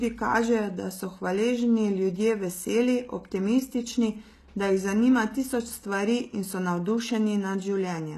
kažejo, da so hvaležni ljudje veseli, optimistični, da jih zanima tisoč stvari in so navdušeni nad življenjem!